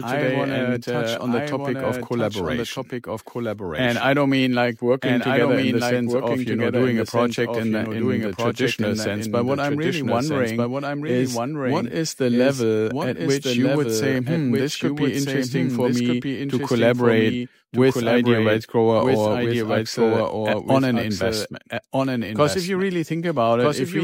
today and uh, I want to touch on the topic of collaboration. And I don't mean like working together in the sense of, you know, doing a project in the, in the traditional sense. But what I'm really wondering is what is the level at which you would say, hmm, this could be interesting for me to collaborate with Ideal Wealth Grower or with Axel uh, on an investment. Because if you